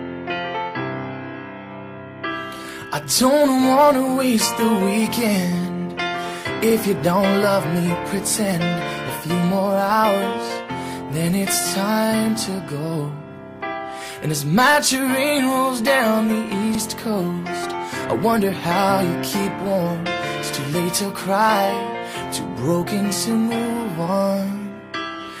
Don't wanna waste the weekend If you don't love me, pretend A few more hours Then it's time to go And as my train rolls down the east coast I wonder how you keep warm It's too late to cry Too broken to move on